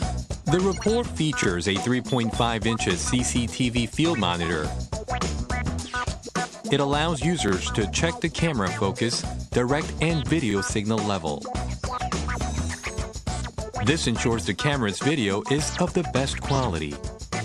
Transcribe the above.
The Rapport features a 3.5 inches CCTV field monitor. It allows users to check the camera focus, direct and video signal level. This ensures the camera's video is of the best quality.